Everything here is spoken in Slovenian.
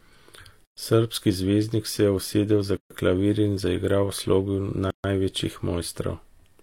Srbski zvezdnik se je usedel za klavir in zaigral v slogu največjih mojstrov.